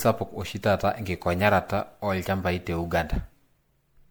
Kisapuk oshi taata enkikonyaraata oolchambai te Uganda.